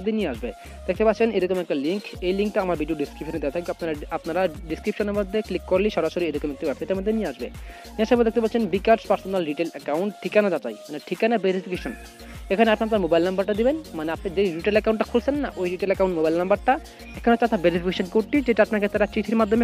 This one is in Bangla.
মধ্যে নিয়ে আসবে দেখতে পাচ্ছেন এরকম একটা লিঙ্ক এই লিঙ্কটা আমার ভিডিও ডিসক্রিপশনে দেওয়া থাকবে আপনারা আপনারা ডিসক্রিপশনের মধ্যে ক্লিক করলে সরাসরি এরকম একটা ওয়েবসাইটের মধ্যে নিয়ে আসবে নিয়ে আসার দেখতে পাচ্ছেন বিকাশ পার্সোনাল ডিটেল অ্যাকাউন্ট ঠিকানা যাচাই মানে ঠিকানা ভেরিফিকেশন এখানে আপনি আপনার মোবাইল নাম্বারটা দিবেন মানে আপনি যে রিটেল অ্যাকাউন্টটা খুলছেন না ওই রিটেল অ্যাকাউন্ট মোবাইল নাম্বারটা এখানে হচ্ছে আপনার ভেরিফিকেশন কোডটি যেটা আপনাকে তারা চিঠির মাধ্যমে